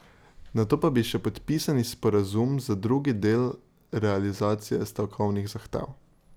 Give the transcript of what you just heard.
Nato pa bi še podpisali sporazum za drugi del realizacije stavkovnih zahtev.